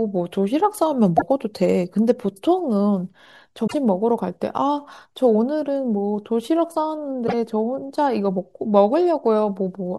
뭐 도시락 싸우면 먹어도 돼. 근데 보통은 점심 먹으러 갈 때 아, 저 오늘은 뭐 도시락 싸왔는데 저 혼자 이거 먹고 먹으려고요. 뭐 뭐